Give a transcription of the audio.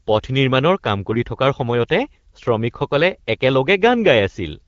পথ নিৰ্মাণৰ কাম কৰি থকাৰ সময়তে শ্ৰমিকসকলে একেলগে গান গাই আছিল।